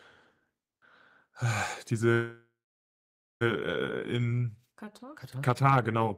Diese äh, in Katar? Katar? Katar, genau,